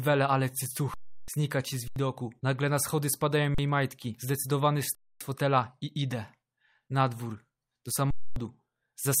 ale cycuchy. Znika ci z widoku. Nagle na schody spadają jej majtki. Zdecydowany staje fotela i idę. Na dwór. Do samochodu. Za